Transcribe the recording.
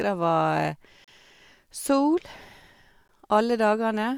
Det var sol alle dagene.